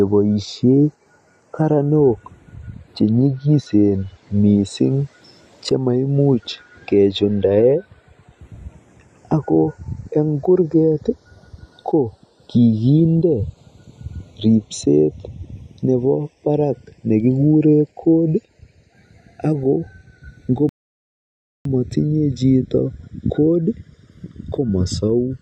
keboisie karanok chenyikisen miising chemaimuch kejundae ako eng kurket ko kikinde ripseet nebo baraak nekikure Code ako ngomotinye chito Code komosou